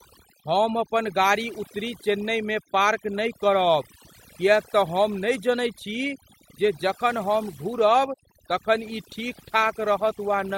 हम अपन गाड़ी उत्तरी चेन्नईमे पार्क नहि करब किएक तऽ हम नहि जनैत छी जे जखन हम घुरब तखन ई ठीक ठाक रहत वा